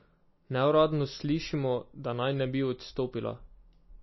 Neuradno slišimo, da naj ne bi odstopila.